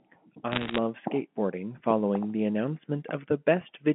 I love skateboarding" following the announcement of the "Best Video